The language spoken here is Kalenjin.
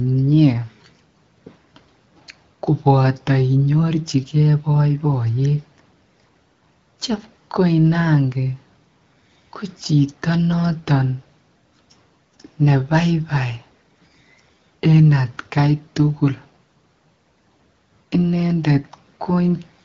komnye koboto inyorchike boiboiyet, Jeff Koinange ko chito noton nebaibai en atkai tukul, inendet ko